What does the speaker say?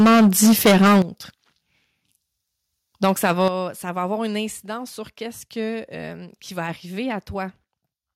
différentes. Donc, ça va, ça va avoir une incidence sur qu'est-ce que, euh, qui va arriver à toi.